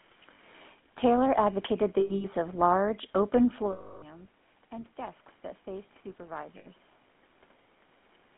Taylor advocated the use of large, open floor plans, and desks that faced supervisors.